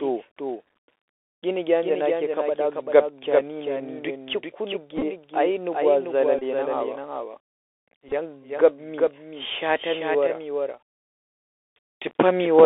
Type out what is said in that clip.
to dyinuke nake kaɓa da gab kya nu dyinuke ndukiku nuke ai nugwa nu gwa zalale na ngan ɓa yang gabmi shaatami waara tupami wor